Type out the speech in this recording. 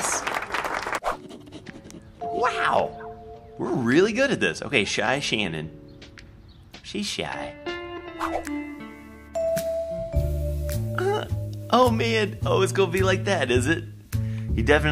yes. Wow. We're really good at this. Okay, shy Shannon. She's shy. Uh, oh man. Oh, it's gonna be like that, is it? He definitely